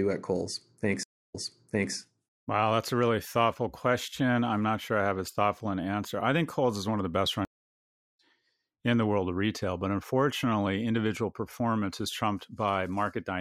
do at Kohl's. Thanks. Wow, that's a really thoughtful question. I'm not sure I have as thoughtful an answer. I think Kohl's is one of the best run in the world of retail, but unfortunately, individual performance is trumped by market